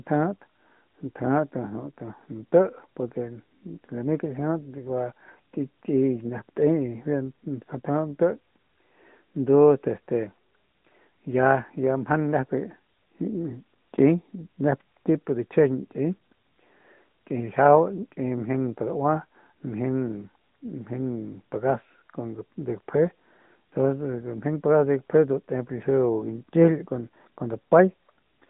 njijit njijit jut nte lami kaljijit nep ki kiy te y biu kaljijit nte ndudat este ya mjang biu nep ki nep tipo de chjijiñ ki ki ljiajau ki mjing kadaua mjing pagas kun ru de gapje ntuns ru mjing pagas de gapje ndu tep lju nkijiyl kun dapay